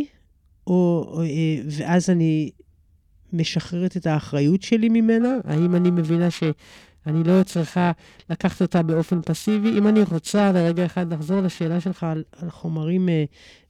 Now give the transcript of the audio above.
או, אה, ואז אני משחררת את האחריות שלי ממנה? האם אני מבינה שאני לא צריכה לקחת אותה באופן פסיבי? אם אני רוצה לרגע אחד לחזור לשאלה שלך על, על חומרים אה,